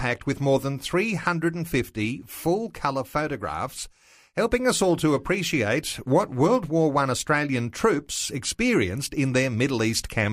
packed with more than 350 full colour photographs, helping us all to appreciate what World War I Australian troops experienced in their Middle East